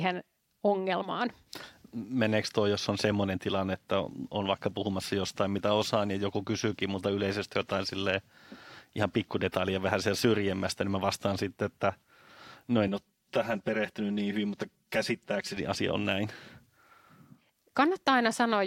siihen ongelmaan. Meneekö tuo, jos on semmoinen tilanne, että on vaikka puhumassa jostain, mitä osaan, niin joku kysyykin mutta yleisesti jotain silleen ihan pikkudetaljia vähän siellä syrjemmästä, niin mä vastaan sitten, että no en ole tähän perehtynyt niin hyvin, mutta käsittääkseni asia on näin. Kannattaa aina sanoa,